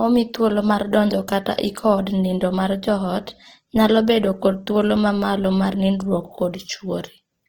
omii thuolo mar donjo kata iko od nindo mar joot nyalo bedo kod thuolo ma malo mar nindruok kod chuori.